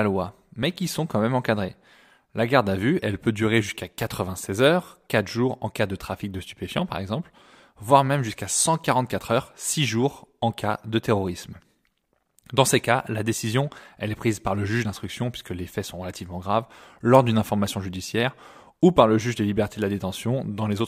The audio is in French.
loi, mais qui sont quand même encadrées. La garde à vue, elle peut durer jusqu'à 96 heures, 4 jours en cas de trafic de stupéfiants par exemple, voire même jusqu'à 144 heures, 6 jours en cas de terrorisme. Dans ces cas, la décision, elle est prise par le juge d'instruction, puisque les faits sont relativement graves, lors d'une information judiciaire, ou par le juge des libertés de la détention, dans les